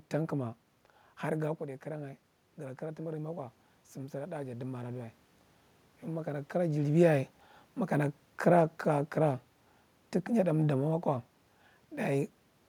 tan kuma har ga kudai kiran ti marghi mako zum sudda thath ja dumma ada duwa kira jiribiyaye makana kira kaga kira ti kiyadha umdi damako, daye